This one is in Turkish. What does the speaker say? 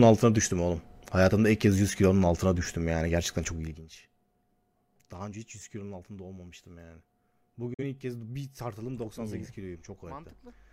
altına düştüm oğlum. Hayatımda ilk kez 100 kilonun altına düştüm yani gerçekten çok ilginç. Daha önce hiç 100 kilonun altında olmamıştım yani. Bugün ilk kez bir tartalım 98 kiloyum çok önemli. Mantıklı.